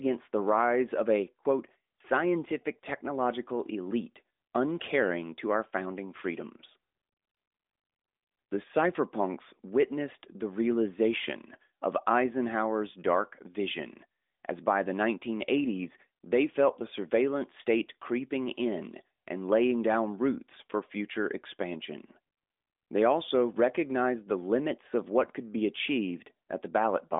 against the rise of a, quote, scientific technological elite uncaring to our founding freedoms. The cypherpunks witnessed the realization of Eisenhower's dark vision, as by the 1980s, they felt the surveillance state creeping in and laying down roots for future expansion. They also recognized the limits of what could be achieved at the ballot